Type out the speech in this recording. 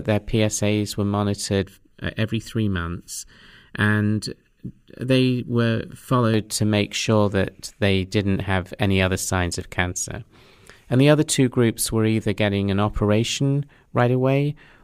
their PSAs were monitored uh, every three months, and they were followed to make sure that they didn't have any other signs of cancer. And the other two groups were either getting an operation right away